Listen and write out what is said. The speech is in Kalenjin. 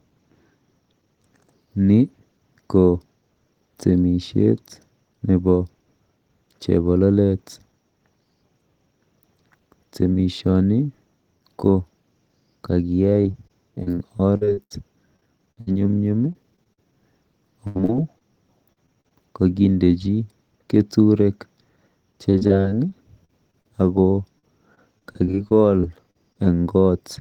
Ni ko temishet nepo chepololet. Temishoni ko kakiyai eng oret nenyumnyum amu kakindechi keturek chechang ako kakikol eng kot